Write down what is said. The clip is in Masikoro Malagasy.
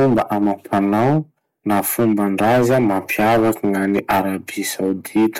fomba amam-panao na fomban-draza mampiavaky gn'any Arabi Saodita